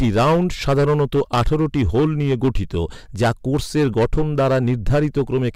'round' সাধারণত আঠারোটি hole নিয়ে গঠিত, যা কোর্সের গঠন দ্বারা নির্ধারিত ক্রমে